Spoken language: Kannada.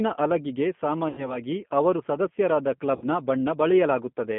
ಅಲಗಿಗೆ ಸಾಮಾನ್ಯವಾಗಿ ಅವರು ಸದಸ್ಯರಾದ ಕ್ಲಬ್ನ ಬಣ್ಣ ಬಳಿಯಲಾಗುತ್ತದೆ.